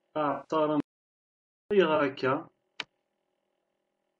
Aεeṭṭar Ayγer akka?